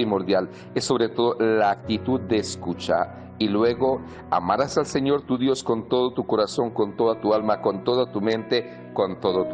primordial. Es sobre todo la actitud de escucha. Y luego amarás al Señor tu Dios con todo tu corazón, con toda tu alma, con toda tu mente, con todo tu